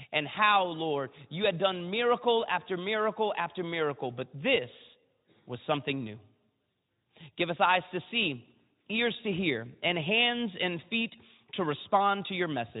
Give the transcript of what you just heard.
And how, Lord, you had done miracle after miracle after miracle, but this was something new. Give us eyes to see, ears to hear, and hands and feet to respond to your message.